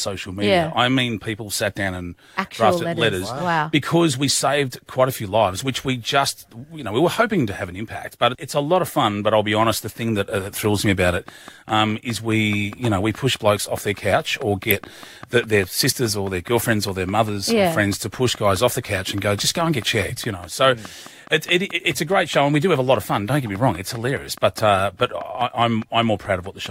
social media. Yeah. I mean, people sat down and Actual drafted letters, letters wow. because we saved quite a few lives, which we just, you know, we were hoping to have an impact. But it's a lot of fun. But I'll be honest, the thing that, uh, that thrills me about it um, is we, you know, we push blokes off their couch or get the, their sisters or their girlfriends or their mothers yeah. or friends to push guys off the couch and go, just go and get checked, you know. So. Mm it, it's a great show, and we do have a lot of fun. Don't get me wrong; it's hilarious, but uh, but I, am I'm, I'm more proud of what the show